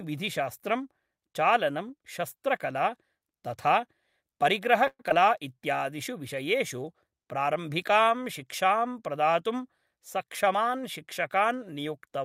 विधिशास्त्रं, चालनं, शस्त्रकला, तथा परिग्रहकला इत्यादिषु विषयेषु प्रारम्भिकां शिक्षां प्रदातुं सक्षमान् शिक्षकान् नियुक्तवान्।